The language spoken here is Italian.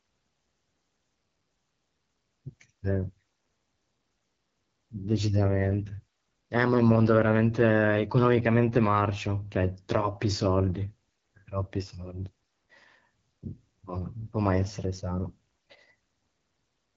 sì, decisamente. Eh, ma è un mondo veramente economicamente marcio, cioè troppi soldi, troppi soldi. No, non può mai essere sano.